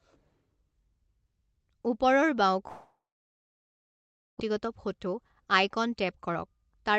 ওপৰৰ বাওঁ ব্যক্তিগত ফটো আইকনটেপ কৰক, তাৰ